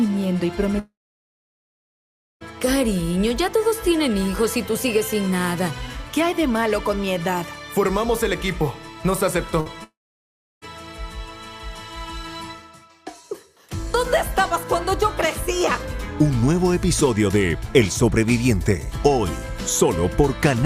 viniendo y prometiéndole Cariño, ya todos tienen hijos y tú sigues sin nada. ¿Qué hay de malo con mi edad? Formamos el equipo. Nos aceptó. ¿Dónde estabas cuando yo crecía? Un nuevo episodio de El sobreviviente. Hoy, solo por Canal